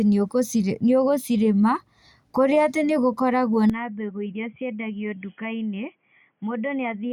nĩũkũ nĩũgũcirĩma, kũrĩa atĩ nĩgũkoragwo na mbegũ iria ciendagio ndukainĩ, mũndũ nĩathiaga